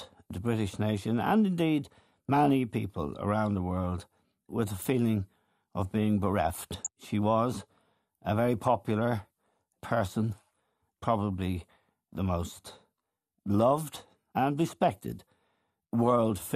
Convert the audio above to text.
the British nation and indeed many people around the world with a feeling of being bereft. She was a very popular person, probably the most loved and respected world